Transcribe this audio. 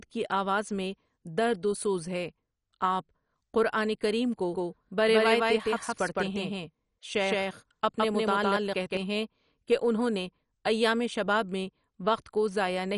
کی آواز میں درد وسوز ہے، آپ قرآن کریم کو بروایت حفص پڑھتے ہیں شیخ اپنے متعلق کہتے ہیں کہ انھوں نے ایام شباب میں وقت کو ضآئع